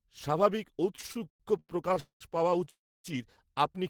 স্বাভাবিক ঔত্সুক্য প্রকাশ পাওয়া উচিত আপনি